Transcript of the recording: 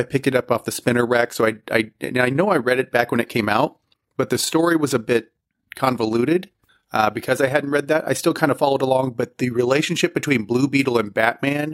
picked it up off the spinner rack. So I, I, I know I read it back when it came out, but the story was a bit convoluted uh, because I hadn't read that. I still kind of followed along, but the relationship between Blue Beetle and Batman